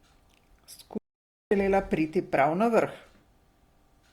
Skupaj želela priti prav na vrh.